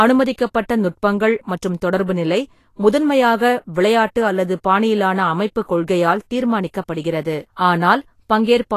அனுமதிக்கப்பட்ட நுட்பங்கள் மற்றும் தொடர்பு நிலை முதன்மையாக விளையாட்டு அல்லது பாணியிலான அமைப்பு கொள்கையால் தீர்மானிக்கப்படுகிறது, ஆனால்